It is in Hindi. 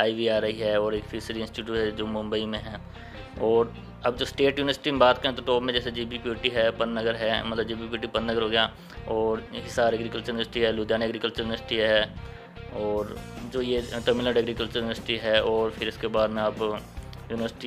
आई वी आर है और एक फिशरी इंस्टीट्यूट है जो मुंबई में है और अब जो स्टेट यूनिवर्सिटी में बात करें तो टॉप में जैसे जे पी है पन्नगर है मतलब जे पी पन्नगर हो गया और हिसार एग्रीकल्चर यूनिवर्सिटी है लुधियाना एग्रीकल्चर यूनिवर्सिटी है और जो ये तमिलनाडु एग्रीकल्चर यूनिवर्सिटी है और फिर इसके बाद में आप यूनिवर्सिटी